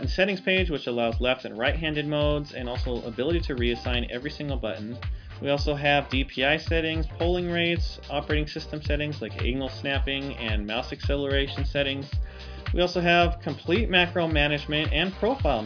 settings page which allows left and right-handed modes, and also ability to reassign every single button. We also have DPI settings, polling rates, operating system settings like angle snapping and mouse acceleration settings, we also have complete macro management and profile